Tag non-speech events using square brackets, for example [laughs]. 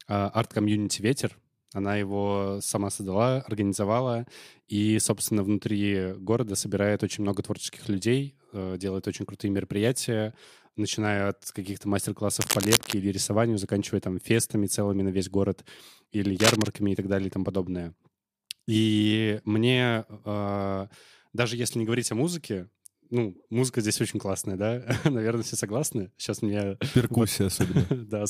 а, арт-комьюнити «Ветер», она его сама создала, организовала и, собственно, внутри города собирает очень много творческих людей, э, делает очень крутые мероприятия, начиная от каких-то мастер-классов по лепке или рисованию, заканчивая там фестами целыми на весь город или ярмарками и так далее и тому подобное. И мне, э, даже если не говорить о музыке, ну, музыка здесь очень классная, да? [laughs] Наверное, все согласны. Сейчас мне Перкуссия особенно. [laughs] да,